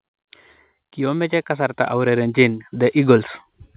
Kiomeche kasarta aurerenjin The Eagles.